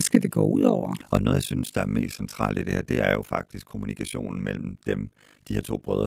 det går ud over. Og noget, jeg synes, der er mest centralt i det her, det er jo faktisk kommunikationen mellem dem, de her to brødre,